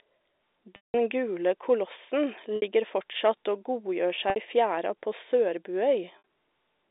Den gule kolossen ligger fortsatt og godgjør seg i fjæra på Sørbuøy.